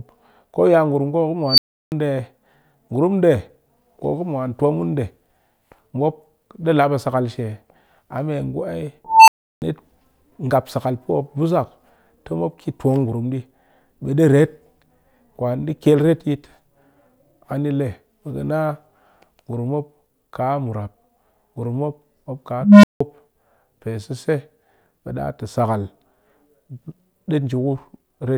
ko ya ngurum ku mop mwan nde ngurum nde mop de lap a sakal she a me ngu eye ngap sakal pɨ mop buzak ti mop ki tuwa ngurum di bi di ret kwan ni di kyel retyit ani le ngurum mop kaa murap, ngurum mop ka mop pe sese da ti sakal di nje ku